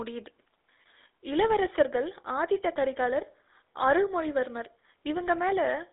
முடியுது இளவரசர்கள் ஆதித்த கரிகாலர் அருள்மொழிவர்மர் இவங்க மேலே